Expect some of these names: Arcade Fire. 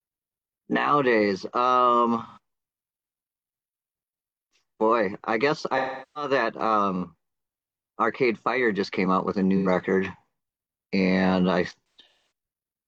Nowadays, um, boy, I guess I that um Arcade Fire just came out with a new record, and I